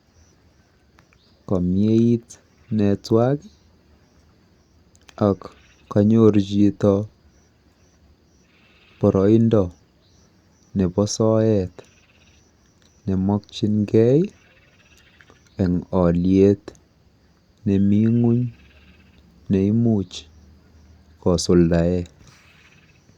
kogiit ne twaan ak konyoru chito boroindo nebo soet nemokyingee en oliet nemii ngweny neimuch kosuldaen.